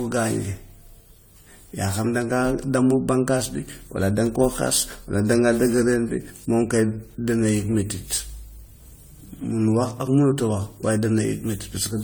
ko gaañee yaa xam dangaa damm bànqaas bi, walla danga koo xas, walla dangaa dagg reen bi moom kay dana yëg mettit, mun wax ak munut a wax waaye dana yëg mettit parce que